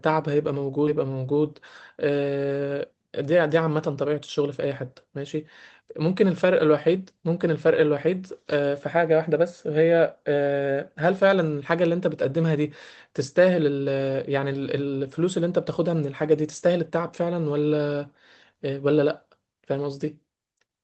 هيبقى موجود هيبقى موجود آه، دي دي عامه طبيعه الشغل في اي حته ماشي ممكن الفرق الوحيد ممكن الفرق الوحيد آه، في حاجة واحدة بس وهي آه، هل فعلا الحاجة اللي انت بتقدمها دي تستاهل ال يعني ال- الفلوس اللي انت بتاخدها من الحاجة دي تستاهل التعب فعلا ولا ولا لا فاهم قصدي